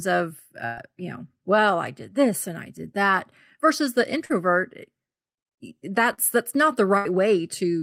of uh, you know well i did this and i did that versus the introvert that's that's not the right way to